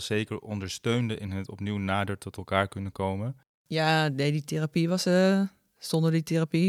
zeker ondersteunde in het opnieuw nader tot elkaar kunnen komen. Ja, nee, die therapie was, eh, zonder die therapie